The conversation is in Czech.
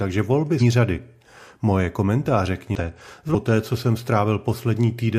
takže volby řady. Moje komentáře k nim poté, co jsem strávil poslední týden